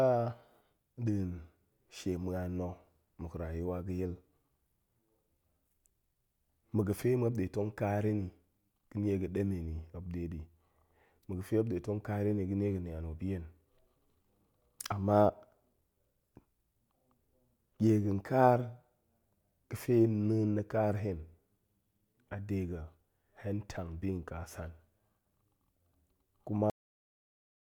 nɗin shie ma̱an na̱, muk rayuwa ga̱yil, mu ga̱fe muop nɗe tong ƙaar hen ni nye ga̱ ɗemen muop nɗe ɗi, mu ga̱fe muop nɗe tong ƙaar hen i ga̱ ɗie ga̱ nian muop yen, amma, ɗie ga̱n kaar ga̱fe neen na̱ kaar hen a de ga̱ hen tang bi nƙa san, kuma,